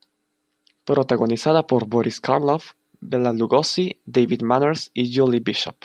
Protagonizada por Boris Karloff, Bela Lugosi, David Manners y Julie Bishop.